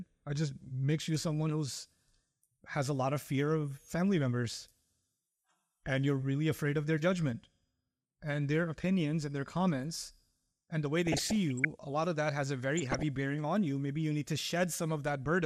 I just makes you someone who's has a lot of fear of family members, and you're really afraid of their judgment, and their opinions and their comments, and the way they see you. A lot of that has a very heavy bearing on you. Maybe you need to shed some of that burden,